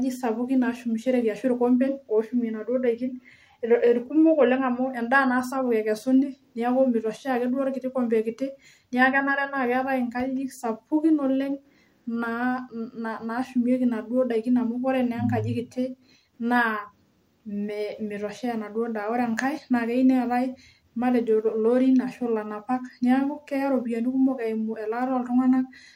sapukin nashumiroreki ashu irkompen loshumie inaduo daikin , irkumok oleng amu endaa naa sapuk ekesuni niaku mitoshea akeduo orkiti kompe kiti , niaku kenare naa keetae nkajijik sapukin naa nashumieki inaduo daikin amu ore naa enakaji kiti naa me meitosheya enaduo daa . Ore enkae naa keyieu neetae matejo lorin ashu ilanapak , niaku keya ropiyiani kumok eimu elaata oltunganak,